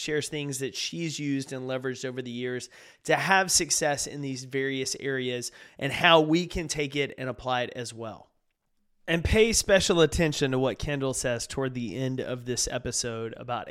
shares things that she's used and leveraged over the years to have success in these various areas and how we can take it and apply it as well. And pay special attention to what Kendall says toward the end of this episode about